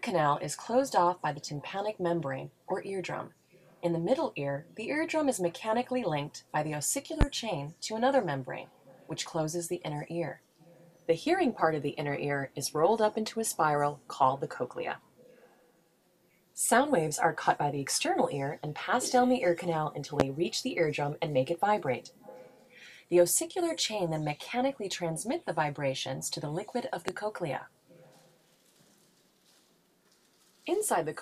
canal is closed off by the tympanic membrane, or eardrum. In the middle ear, the eardrum is mechanically linked by the ossicular chain to another membrane, which closes the inner ear. The hearing part of the inner ear is rolled up into a spiral called the cochlea. Sound waves are caught by the external ear and pass down the ear canal until they reach the eardrum and make it vibrate. The ossicular chain then mechanically transmit the vibrations to the liquid of the cochlea. Inside the